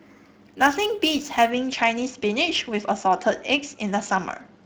nothing beats having Chinese Spinach with Assorted Eggs in the summer